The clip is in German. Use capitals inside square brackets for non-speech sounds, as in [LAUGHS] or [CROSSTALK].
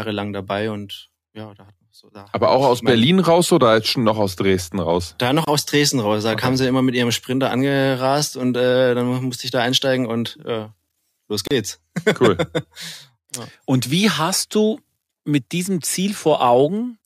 jahrelang dabei und ja, da hat so, da Aber auch aus Berlin raus oder jetzt schon noch aus Dresden raus? Da noch aus Dresden raus. Da okay. kamen sie immer mit ihrem Sprinter angerast und äh, dann musste ich da einsteigen und äh, los geht's. Cool. [LAUGHS] ja. Und wie hast du mit diesem Ziel vor Augen